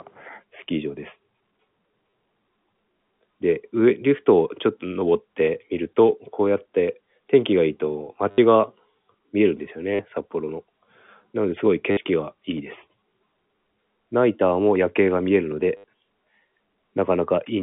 スキー場ですで上リフトをちょっと登ってみるとこうやって天気がいいと街が見えるんですよね札幌のなのですごい景色がいいですナイターも夜景が見えるので、なかなかいいん